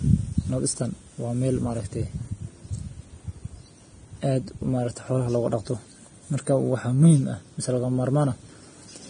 Northeastern waa meel maareytee. Aad ku maareytaa xoolo la ula dhaqto? Markaa wuxuu muhiim ah misalka marmaana